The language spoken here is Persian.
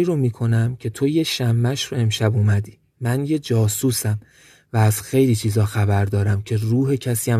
رو میکنم که تو یه شمش رو امشب اومدی من یه جاسوسم و از خیلی چیزا خبر دارم که روح کسی هم